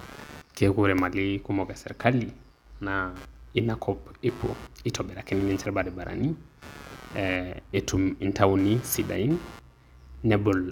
keaku ore imalin kumok eserkali naa inakop ewuo, eitobirakini ninche ilbarabarani, etum intaoni sidain, nebol